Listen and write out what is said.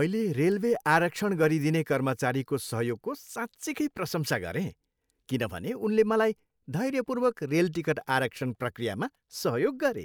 मैले रेलवे आरक्षण गरिदिने कर्मचारीको सहयोगको साँच्चिकै प्रशंसा गरेँ किनभने उनले मलाई धैर्यपूर्वक रेल टिकट आरक्षण प्रक्रियामा सहयोग गरे।